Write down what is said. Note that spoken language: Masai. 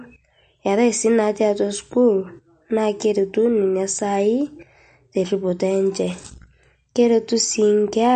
eatai sii natii atua sukuul naa keretuu nenia saai te ripotoo enche, keretu sii nkera